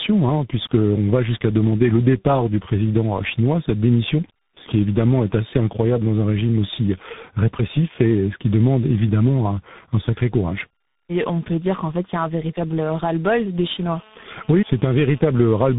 hein, puisqu'on va jusqu'à demander le départ du président chinois, sa démission ce qui évidemment est assez incroyable dans un régime aussi répressif et ce qui demande évidemment un sacré courage on peut dire qu'en fait, il y a un véritable ras bol des Chinois. Oui, c'est un véritable ras